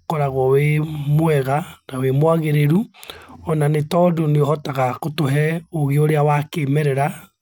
nĩũkoragwo wĩmwega na wĩmwagĩrĩrũ onanĩtondũ nĩũhotaga gũtũhe ũgĩ ũrĩa wa kĩmerera